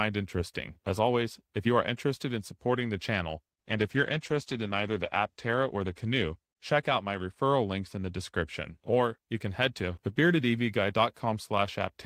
find interesting. As always, if you are interested in supporting the channel, and if you're interested in either the Aptera or the Canoo, check out my referral links in the description. Or you can head to thebeardedevguy.com slash aptera